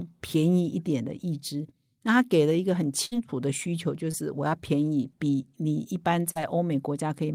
便宜一点的义肢？那他给了一个很清楚的需求，就是我要便宜，比你一般在欧美国家可以